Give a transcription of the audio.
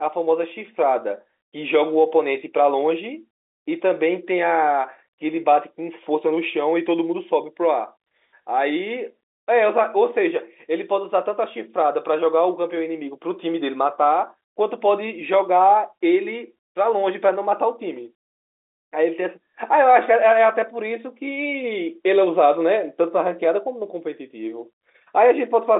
A famosa chifrada, que joga o oponente pra longe, e também tem a que ele bate com força no chão e todo mundo sobe pro ar. Aí, é, usa- ou seja, ele pode usar tanto a chifrada pra jogar o campeão inimigo pro time dele matar, quanto pode jogar ele pra longe pra não matar o time. Aí ele tem essa... Ah, eu acho que é é é até por isso que ele é usado, né? Tanto na ranqueada como no competitivo. Aí a gente pode fazer